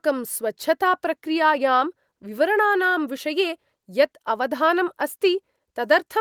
स्वच्छताप्रक्रियायां विवरणानां विषये यत् अवधानम् अस्ति, तदर्थं